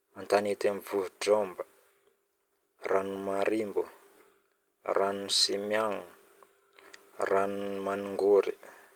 antanitin vohidraomba, ranon marimbogno, ranon simiagno, ranon maningôry